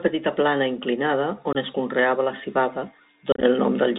petita plana inclinada on es conreava la civada, d'on el nom del